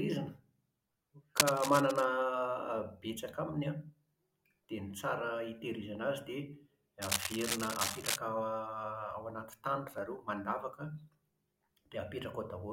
tehirizina, ka manana betsaka aminy an, dia ny tsara hitahirizana azy dia averina apetraka ao anaty tany ry zareo. Mandavaka an dia apetraka ao dahôly